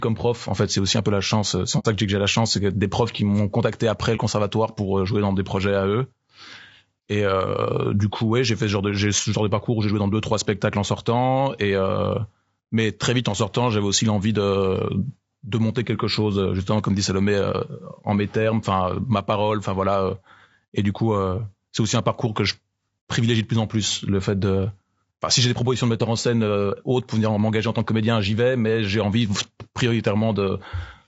comme prof. En fait, c'est aussi un peu la chance. Euh, c'est en ça que j'ai que j'ai la chance, c'est que des profs qui m'ont contacté après le conservatoire pour euh, jouer dans des projets à eux. Et du coup, ouais, j'ai fait ce genre de ce genre de parcours où j'ai joué dans deux trois spectacles en sortant. Et mais très vite en sortant, j'avais aussi l'envie de de monter quelque chose, justement comme dit Salomé, en mes termes, enfin ma parole, enfin voilà. et du coup, c'est aussi un parcours que je privilégie de plus en plus le fait de si j'ai des propositions de metteur en scène haute euh, pour venir m'engager en tant que comédien, j'y vais, mais j'ai envie prioritairement de